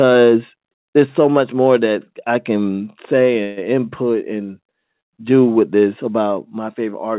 because there's so much more that I can say and input and do with this about my favorite arcs